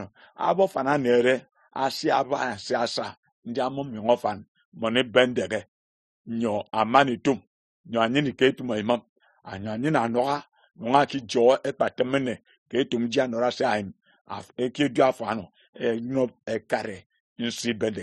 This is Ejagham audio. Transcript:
abofana anne ereh asi abai asa nji amomogho ofan mmone Bendeghe nyor aman etum nyor ayini ka etum eyi mim nyor ayini anoka nyor akijoer ekpatime ka etum njia anora se ayim ar ekijoer enob ekare nsi Bendeghe